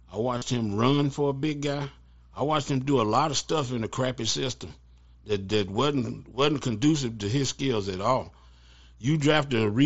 I watched him run for a big guy. I watched him do a lot of stuff in a crappy system that, that wasn't wasn't conducive to his skills at all. You draft a read